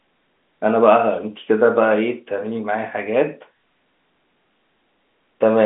انا بقى انتي كده بقى ايه تعملي معايا حاجات تمام